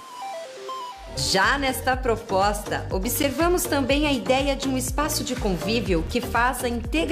Já nesta proposta, observamos também a ideia de um espaço de convívio que faz a